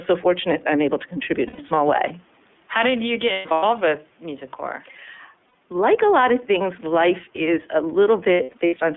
so fortunate that I'm able to contribute in a small way. How did you get involved with Music Corps? Like a lot of things, life is a little bit based on